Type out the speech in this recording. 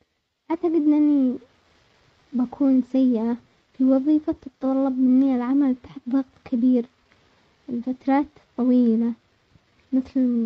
بكون سيئة في وظيفة تتطلب مني العمل تحت ضغط كبير، الفترات الطويلة مثل